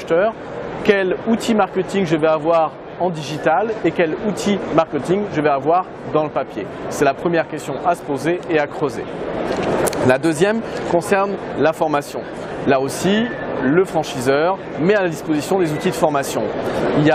l'acheteur. Quel outil marketing je vais avoir en digital et quel outil marketing je vais avoir dans le papier C'est la première question à se poser et à creuser. La deuxième concerne la formation. Là aussi, le franchiseur met à la disposition des outils de formation. Il y